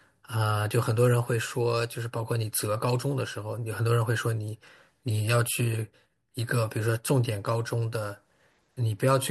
啊、就很多人会说，就是包括你择高中的时候，你很多人会说你你要去一个比如说重点高中的，你不要去